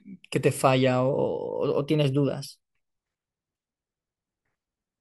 que te falla o o- o tienes dudas?